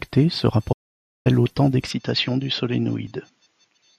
sera proportionnelle au temps d'excitation du solénoïde.